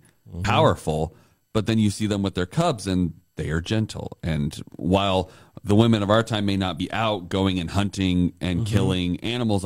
mm-hmm. powerful. But then you see them with their cubs, and they are gentle. And while the women of our time may not be out going and hunting and mm-hmm. killing animals